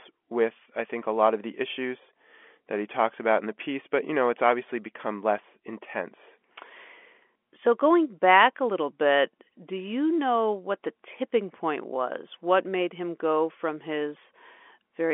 with I think a lot of the issues that he talks about in the piece, but you know, it's obviously become less intense. So, going back a little bit, do you know what the tipping point was? What made him go from his very